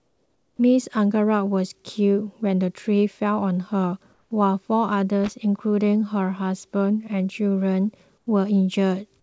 Miss Angara was killed when the tree fell on her while four others including her husband and children were injured